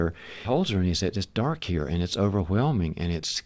holds her and he says, It's dark here and it's overwhelming and it's